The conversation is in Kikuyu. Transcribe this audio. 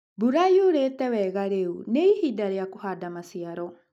Mbura yuurĩĩtĩ wega rĩu nĩ ihinda rĩa kũhaanda maciaro.